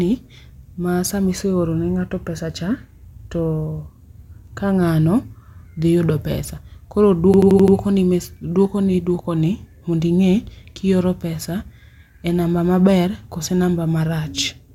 ma sama iseorone ng'ata pesa cha to ka ng'ano dhi yudo pesa koro dwokoni dwokoni mondo ing'e kioro pesa e namba maber koso namba marach,